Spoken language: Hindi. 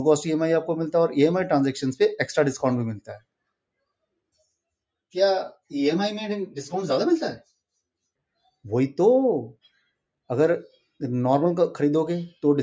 कॉस्ट ई आपको मिलता है और ई एम आई ट्रांजेक्शन पर एक्स्ट्रा डिस्काउंट भी मिलता है क्या ई e में डिस्काउंट ज़्यादा मिलता है वही तो अगर नॉर्मल खरीदोगे तो